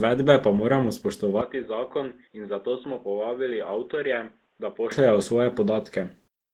izvedbe pa moramo spoštovati zakon in zato smo povabili avtorje, da pošljejo svoje podatke.